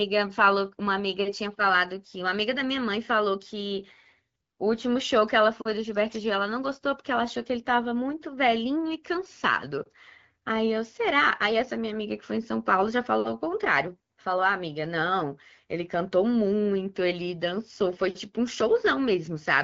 amiga falou, uma amiga tinha falado que, uma amiga da minha mãe falou que o último show que ela foi do Gilberto Gil, ela não gostou porque ela achou que ele tava muito velhinho e cansado. Aí eu, será? Aí essa minha amiga que foi em São Paulo já falou o contrário. Falou, ah, amiga, não, ele cantou muito, ele dançou, foi tipo um showzão mesmo, sabe?